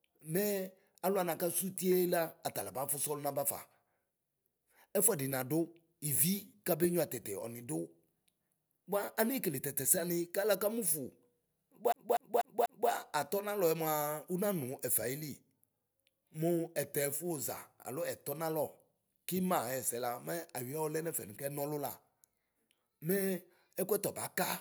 Mɛɛ aluani aka suutie la. atala bafusu ɣluna bafa. Ɛfuadini du. ivi kabenyuia tete ɔnidu, bua ane kele tatɛsɛani kalu aka mufu. Bua ats nalɔɛ muaa unanu ɛfɛ ayili. Mu ɛtɛfu ʒa alo ɛtɔmalɔ kuma ayɛsɛ la, mɛ ayɔɛ ɔlɛ nɛfɛ nu kɛnɔlʋla. Mɛ ɛkuɛ tɔbaka